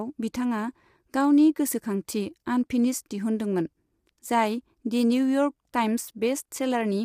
बिथाङा गावनि गोसोखांथि 'आनफिनिश्ड' दिहुनदोंमोन, जाय दि निउइयर्क टाइम्स बेस्ट सेलारनि